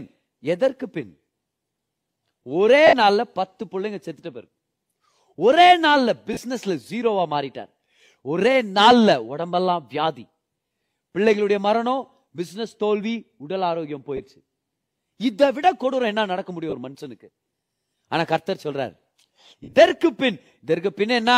எதற்கு பின் ஒரே நாள்ல பத்து பிள்ளைங்க செத்துட்டு போயிருக்கு ஒரே நாள்ல பிசினஸ்ல ஜீரோவா மாறிட்டார் ஒரே நாள்ல உடம்பெல்லாம் வியாதி பிள்ளைகளுடைய மரணம் பிஸ்னஸ் தோல்வி உடல் ஆரோக்கியம் போயிடுச்சு இதை விட கொடூரம் என்ன நடக்க முடியும் ஒரு மனுஷனுக்கு ஆனா கர்த்தர் சொல்றாரு இதற்கு பின் இதற்கு பின் என்ன